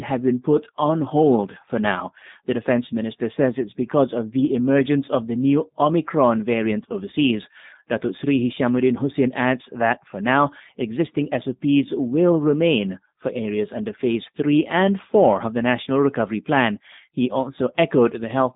have been put on hold for now. The defense minister says it's because of the emergence of the new Omicron variant overseas. Datuk Sri Hishammuddin Hussein adds that for now, existing SOPs will remain for areas under Phase 3 and 4 of the National Recovery Plan. He also echoed the Health